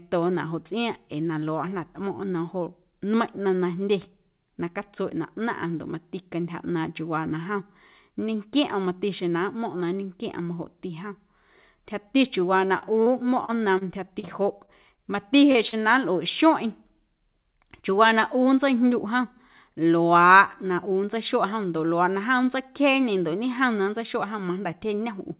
watyeeⁿtonaꞌ jo tsꞌiaaⁿꞌ ee na luaaꞌ jnda̱ tmo̱ⁿꞌ nnoom joꞌ nmeiⁿꞌ ꞌnaⁿ na jndye na catsueꞌ na ꞌnaⁿꞌaⁿ ndoꞌ mati cantyja ꞌnaaⁿꞌ chiuuwa na jom nñenquiomꞌm mati xeⁿ na nmo̱ⁿꞌ na nnquiomꞌm majoꞌti jom ntyjati chiuuwaa na ꞌu nmo̱ⁿꞌ nnoom ntyjati joꞌ mati jeꞌ xjeⁿ na nlꞌueꞌ xueⁿꞌeⁿ chiuuwaa na ꞌu nntseijndyuꞌ jom luaaꞌ na ꞌu nntseixuaꞌ jom ndoꞌ na jom nntseicjeeñe ndoꞌ ñejom na nntseixuaꞌ jom majnda̱tyjeꞌñom ꞌu